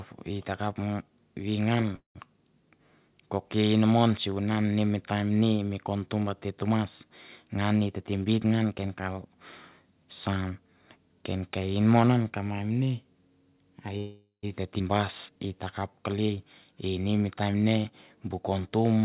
i ta kap nga i takap vi ngan. ko ke inamon sliunan ane mi taim ni mi kontum ate tumas ngan ne etate beit ngan ken ka saun. ken ka inamon an ka mai mane. i ta te bas i ttakap kelei. Ni mi taim ne bu kontumgeit